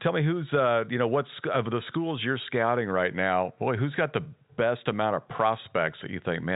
tell me who's uh, you know what's of the schools you're scouting right now. Boy, who's got the best amount of prospects that you think, man,